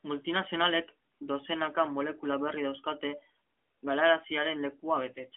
Multinazionalek dozenaka molekula berri dauzkate galaraziaren lekua